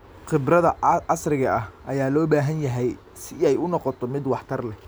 Khibrada casriga ah ayaa loo baahan yahay si ay u noqoto mid waxtar leh.